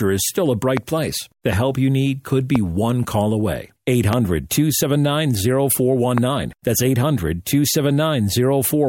is still a bright place. The help you need could be one call away. 800 279 0419. That's 800 279